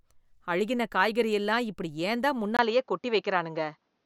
அழுகின காய்கறி எல்லாம் இப்படி ஏன்தான் முன்னாலேயே கொட்டி வெக்கறானுங்க?